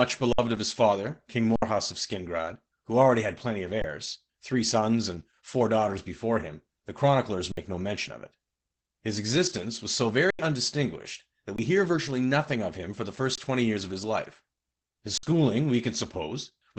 much beloved of his father, King Mhorus of Skingrad, who already had plenty of heirs, three sons and four daughters before him, the chroniclers make no mention of it. His existence was so very undistinguished that we hear virtually nothing of him for the first 20 years of his life. His schooling, we can suppose,